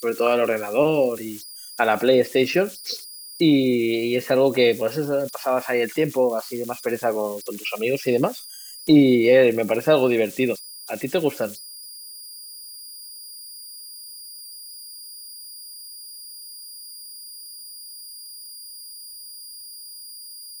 sobre todo al ordenador y a la PlayStation. Y, y es algo que, pues, eso, pasabas ahí el tiempo, así de más pereza con, con tus amigos y demás. Y eh, me parece algo divertido. ¿A ti te gustan?